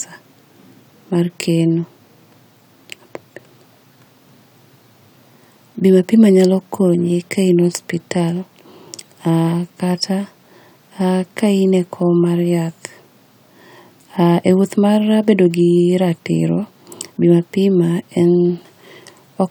mar keno. Bima pima nyalo konyi ka ine osipital aa kata aa ka in ekony mar yath. Aa ewuoth mar bedo gi ratiro, bima pima en